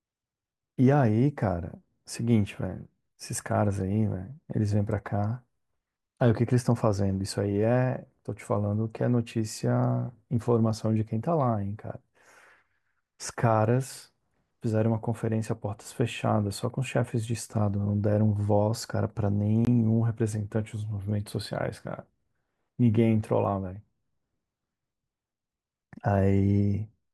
E aí, cara, seguinte, velho, esses caras aí, velho, eles vêm pra cá. Aí o que que eles estão fazendo? Isso aí é, tô te falando que é notícia, informação de quem tá lá, hein, cara. Os caras fizeram uma conferência a portas fechadas, só com os chefes de estado, não deram voz, cara, pra nenhum representante dos movimentos sociais, cara. Ninguém entrou lá, velho. Aí,